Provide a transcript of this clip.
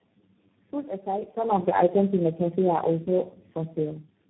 food aside some of the items in the cafe are also for sale